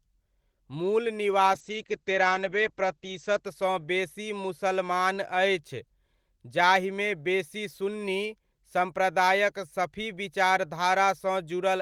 मूल निवासीक तेरानबे प्रतिशतसँ बेसी मुसलमान अछि, जाहिमे बेसी सुन्नी सम्प्रदायक शफी विचारधारासँ जुड़ल